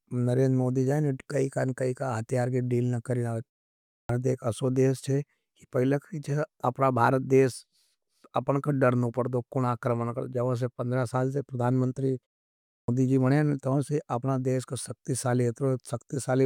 पनकर डरनों पड़तो कुण आकरमन कर। जब असे पंद्रह साल से प्रदान मंतरी मोधी जी बनाया नहीं, तो असे अपना देश को सक्ति साली है, तो सक्ति साली